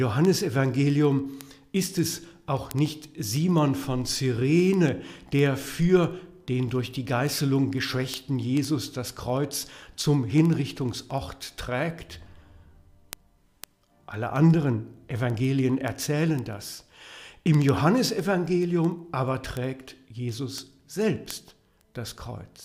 Johannesevangelium ist es auch nicht Simon von Cyrene, der für den durch die Geißelung geschwächten Jesus das Kreuz zum Hinrichtungsort trägt, alle anderen Evangelien erzählen das. Im Johannesevangelium aber trägt Jesus selbst das Kreuz.